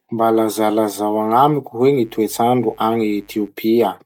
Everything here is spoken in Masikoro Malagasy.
Mba lazalazao agnamiko hoe gny toetsandro agny Etiopia?